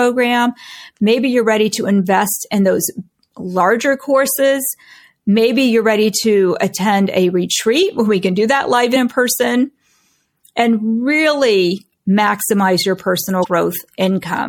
program. Maybe you're ready to invest in those larger courses. Maybe you're ready to attend a retreat where we can do that live in person and really maximize your personal growth income.